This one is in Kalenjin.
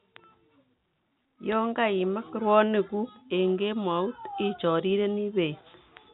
Yon kaimak ruonikuuk eng' kemout ichorirenii beet